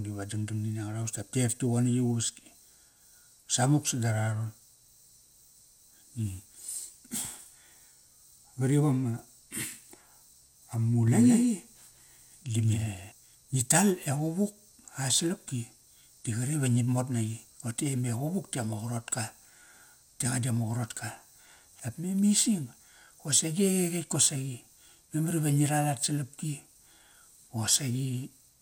diva dangdang mani ini. Anga rowes dap yi er tki qonatk uvaski. samuk sada araron. Qari vama amulaqi, dime, ngi tal e quvuk a salapki di qaretk iva ngit mot naqi. Rote ime quvuk di ama qarotka. Te qa di ama qarotka, dap me mising, qosaqi etk, etk kosaqi. Memar ive ngi ral at salapki, ba qosaqi